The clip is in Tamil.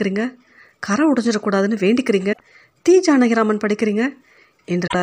படிக்கிறீங்க கரை உடஞ்சிடக்கூடாதுன்னு வேண்டிக்கிறீங்க தி ஜானகிராமன் படிக்கிறீங்க என்று